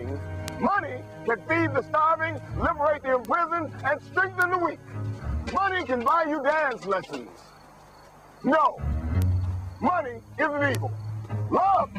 Money can feed the starving, liberate the imprisoned, and strengthen the weak. Money can buy you dance lessons. No, money isn't evil. Love